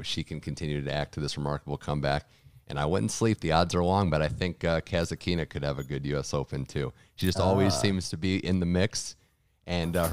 she can continue to act to this remarkable comeback and I wouldn't sleep. The odds are long, but I think uh, Kasatkina could have a good U.S. Open too. She just always ah. seems to be in the mix, and uh, her